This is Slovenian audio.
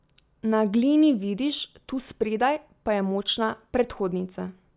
Na Glini, vidiš, tu spredaj, pa je močna predhodnica.